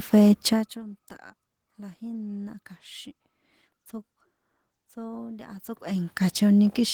fecha chónta a la jína kja̱xin tso tsoo ntaha tsókꞌue̱nkachoni kixin